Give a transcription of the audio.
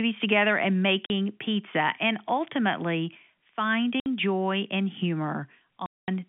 movies together and making pizza, and ultimately finding joy and humor on